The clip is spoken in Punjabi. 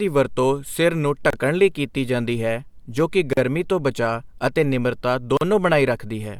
ਦੀ ਵਰਤੋਂ ਸਿਰ ਨੂੰ ਢਕਣ ਲਈ ਕੀਤੀ ਜਾਂਦੀ ਹੈ ਜੋ ਕਿ ਗਰਮੀ ਤੋਂ ਬਚਾਅ ਅਤੇ ਨਿਮਰਤਾ ਦੋਨੋ ਬਣਾਈ ਰੱਖਦੀ ਹੈ